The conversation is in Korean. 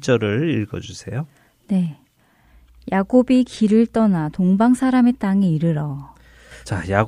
1절을 읽어 주세요. 네. 야곱이 길을 떠나 동방 사람의 땅에 이르러 자, 야곱이